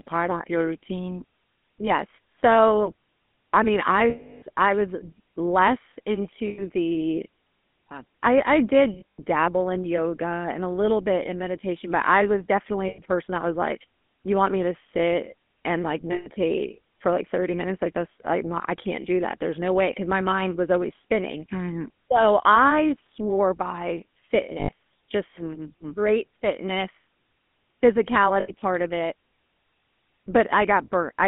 part of your routine? Yes. So, I mean, I I was less into the. Uh, I I did dabble in yoga and a little bit in meditation, but I was definitely person that was like, "You want me to sit and like meditate for like 30 minutes like this i'm not i can't do that there's no way because my mind was always spinning mm-hmm. so i swore by fitness just mm-hmm. great fitness physicality part of it but i got burnt i